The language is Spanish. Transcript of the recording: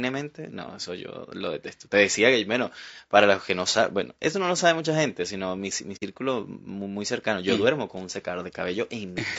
perennemente, no, eso yo lo detesto. Te decía que, bueno, para los que no saben, bueno, eso no lo sabe mucha gente, sino mi, círculo muy, cercano. Yo duermo con un secador de cabello en mi